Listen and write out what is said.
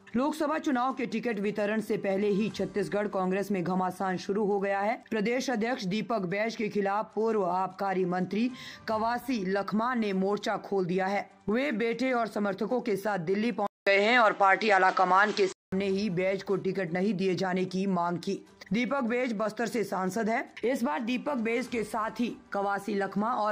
लोकसभा चुनाव के टिकट वितरण से पहले ही छत्तीसगढ़ कांग्रेस में घमासान शुरू हो गया है प्रदेश अध्यक्ष दीपक बैज के खिलाफ पूर्व आबकारी मंत्री कवासी लखमा ने मोर्चा खोल दिया है वे बेटे और समर्थकों के साथ दिल्ली पहुंच गए हैं और पार्टी आला कमान के सामने ही बैज को टिकट नहीं दिए जाने की मांग की दीपक बेज बस्तर से सांसद है इस बार दीपक बेज के साथ ही कवासी लखमा और